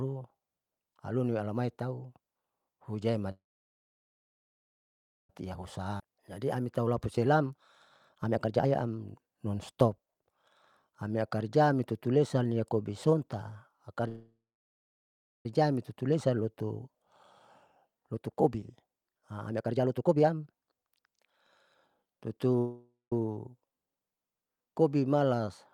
aluni alamai tau hujaimat iahasaa jadi amilapusilam ami akarja aiyaam nonstop ami akarja mitutulesa mia kobisonta karja mitutulesa loto, lotot kobi ami akarja lutu kobiam utu kobi mala